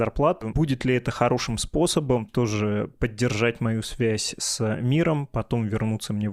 зарплата, будет ли это хорошим способом тоже поддержать мою связь с миром, потом вернуться мне